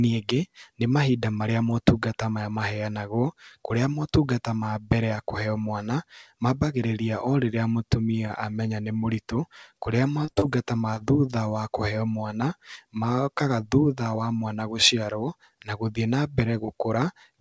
ĩngĩ nĩ mahinda marĩa motungata maya maheanagwo, kũrĩa motungata ma mbere ya kũheo mwana, mambagĩrĩria o rĩrĩa mũtumia amenya nĩ mũritũ, kũrĩa motungata ma thutha wa kũheo mwana mokaga thutha wa mwana gũciarwo na gũthiĩ na mbere gũkũra